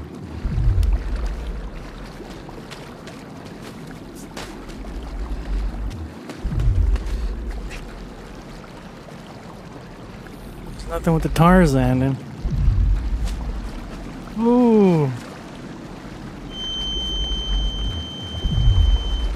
There's nothing with the Tarzan in.